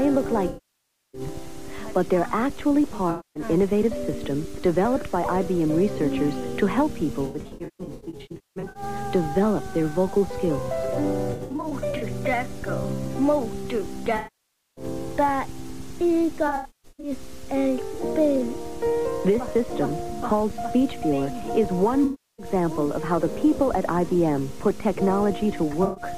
may look like but they're actually part innovative system developed by IBM researchers to help people with hearing and speech impairments develop their vocal skills. Motor Motor that is this system, called Speech Viewer, is one example of how the people at IBM put technology to work,